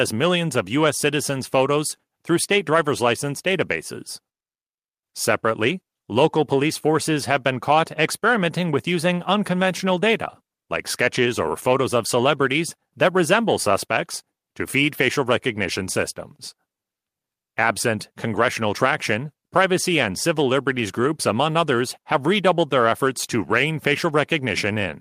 millions of U.S. citizens' photos through state driver's license databases. Separately, local police forces have been caught experimenting with using unconventional data, like sketches or photos of celebrities that resemble suspects, to feed facial recognition systems. Absent congressional traction, privacy and civil liberties groups, among others, have redoubled their efforts to rein facial recognition in.